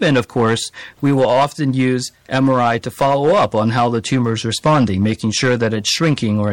of course, we will often use MRI to follow up on how the tumor is responding, making sure that it's shrinking or